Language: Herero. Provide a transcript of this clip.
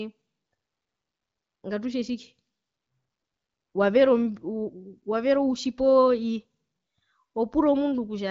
ngatutje tjike wavera ombi wavera outji pooye opura omundu